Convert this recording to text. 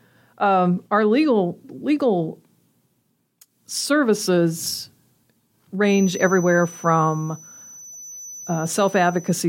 um, our legal legal services range everywhere from uh, self advocacy